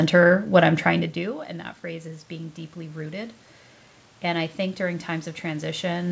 center what I'm trying to do. And that phrase is being deeply rooted. And I think during times of transition,